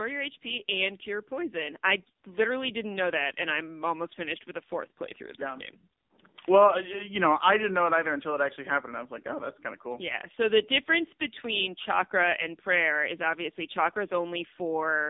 your HP and cure poison. I literally didn't know that, and I'm almost finished with a fourth playthrough of this yeah. game. Well, you know, I didn't know it either until it actually happened. And I was like, oh, that's kind of cool. Yeah. So the difference between chakra and prayer is obviously chakra is only for